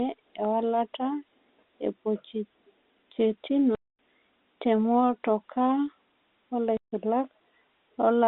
ewalata eh pochetino te motokaa olaisulak loloya